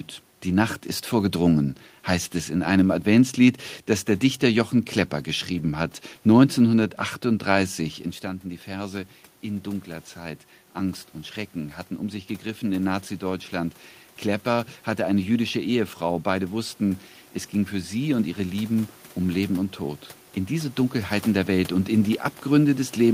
Die Nacht ist vorgedrungen, heißt es in einem Adventslied, das der Dichter Jochen Klepper geschrieben hat. 1938 entstanden die Verse In dunkler Zeit. Angst und Schrecken hatten um sich gegriffen in Nazi-Deutschland. Klepper hatte eine jüdische Ehefrau. Beide wussten, es ging für sie und ihre Lieben um Leben und Tod. In diese Dunkelheiten der Welt und in die Abgründe des Lebens